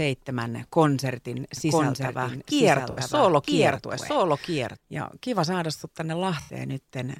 konsertin sisältävä kiertue, soolokiertue. Ja kiva saada sut tänne Lahteen nyt